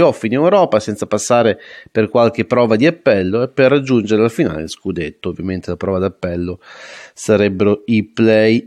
playoff in Europa senza passare per qualche prova di appello e per raggiungere la finale scudetto. Ovviamente la prova d'appello sarebbero i